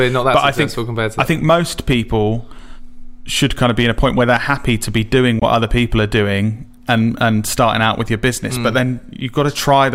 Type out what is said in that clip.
we're not that but successful I think, compared to. I think most people should kind of be in a point where they're happy to be doing what other people are doing and and starting out with your business. Mm. But then you've got to try